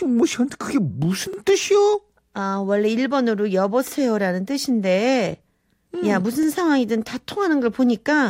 한데 그게 무슨 뜻이요? 아 원래 일본어로 여보세요라는 뜻인데 음. 야 무슨 상황이든 다 통하는 걸 보니까